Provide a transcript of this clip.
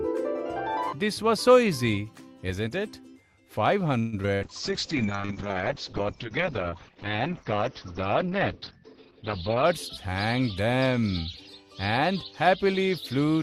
This was so easy, isn't it? 569 rats got together and cut the net. The birds thanked them and happily flew